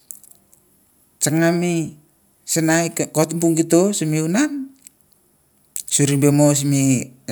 chan mi sanga ekot se tubuk segeto simi unan mi